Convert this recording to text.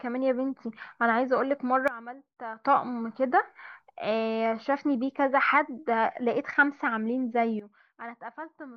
كمان يا بنتي انا عايزه اقولك مره عملت طقم كده آه، شافني بيه كذا حد لقيت خمسه عاملين زيه انا اتقفلت من